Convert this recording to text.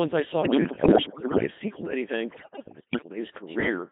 ones I saw do that, where it wasn't really a sequel to anything other than a sequel to his career. Sure.